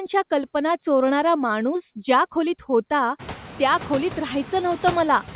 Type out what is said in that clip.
कल्पना चोरणारा माणूस ज्या खोलीत होता त्या खोलीत राहायचं नव्हतं मला.